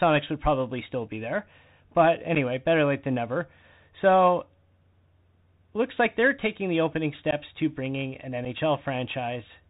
would probably still be there. But anyway, better late than never. So, looks like they're taking the opening steps to bringing an NHL franchise